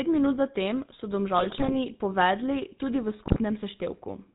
minut zatem so Domžalčani povedli tudi v skupnem seštevku.